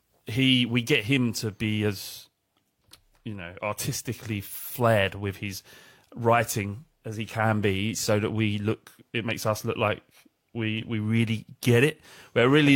he, we get him to be as, you know, artistically flared with his writing as he can be, so that we look, it makes us look like we we really get it. Where really,